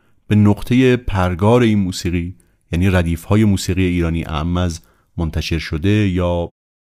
به نقطه پرگار این موسیقی یعنی ردیف های موسیقی ایرانی اعم از منتشر شده یا منتشر